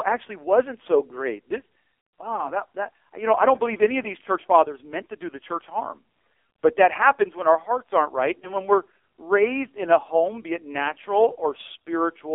actually wasn't so great. This, wow, that, that, you know, I don't believe any of these church fathers meant to do the church harm. But that happens when our hearts aren't right when we're raised in a home, be it natural or spiritual